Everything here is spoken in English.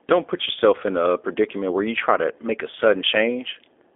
Don't put yourself in a predicament where you try to make a sudden change.